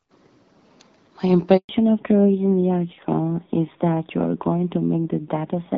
My impression after reading the article is that you are going to make the dataset